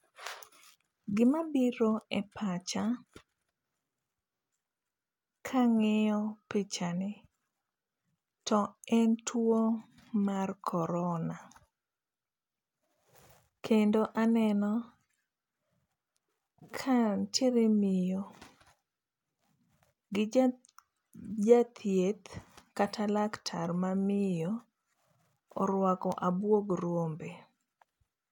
Gima biro e pacha ka ang'iyo pichani, to en tuo mar korona. Kendo aneno ka nitiere miyo gi jathieth kata laktar ma miyo orwako abuog rombe.